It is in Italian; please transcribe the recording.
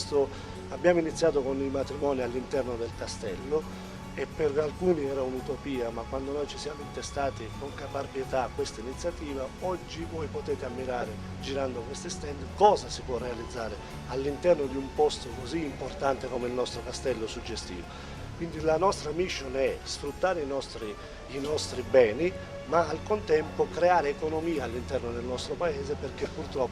questo abbiamo iniziato con i matrimoni all'interno del castello, e per alcuni era un'utopia, ma quando noi ci siamo intestati con caparbietà a questa iniziativa, oggi voi potete ammirare girando questi stand cosa si può realizzare all'interno di un posto così importante come il nostro castello suggestivo. Quindi la nostra mission è sfruttare i nostri, i nostri beni ma al contempo creare economia all'interno del nostro paese perché purtroppo